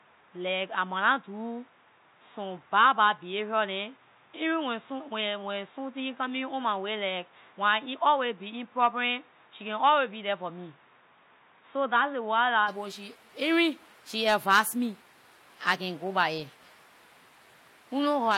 like I mon nah do some bad bad behavior dem; even when som- when- when something coming on my way, like wen I in- I always be in problem, she can always be there for me. So that's the reason wen she even she advice me I can go by it- only her I